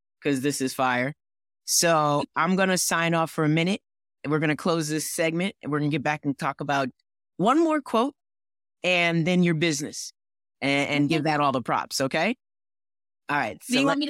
because this is fire. So I'm going to sign off for a minute and we're going to close this segment and we're going to get back and talk about one more quote and then your business and, and give mm-hmm. that all the props. Okay. All right. So Do you let, want me